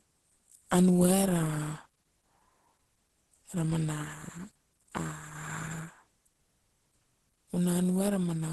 anvue ra ra mana una anvue